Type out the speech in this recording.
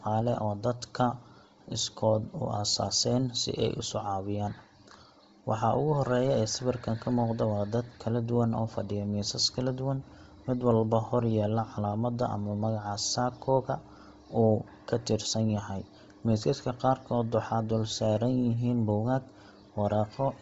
dhaqaale oo dadku iskood u aasaaseen si ay isu caawiyaan. Waxa ugu horreeya ee sawirka ka muuqda waa dad kala duwan oo fadhiya miisas kala duwan, mid walba hor yaalla calaamadda ama magaca SACCO-ga uu ka tirsan yahay. Miisaska qaarkood waxaa dul saaranyihiin buugaag, waraaqo,